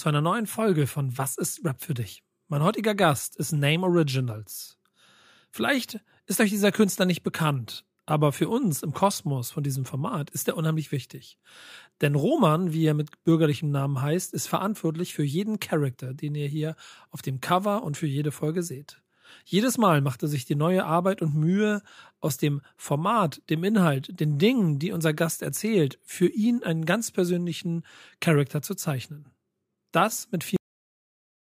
zu einer neuen Folge von Was ist Rap für dich? Mein heutiger Gast ist Name Originals. Vielleicht ist euch dieser Künstler nicht bekannt, aber für uns im Kosmos von diesem Format ist er unheimlich wichtig. Denn Roman, wie er mit bürgerlichem Namen heißt, ist verantwortlich für jeden Charakter, den ihr hier auf dem Cover und für jede Folge seht. Jedes Mal machte sich die neue Arbeit und Mühe, aus dem Format, dem Inhalt, den Dingen, die unser Gast erzählt, für ihn einen ganz persönlichen Charakter zu zeichnen. Das mit vielen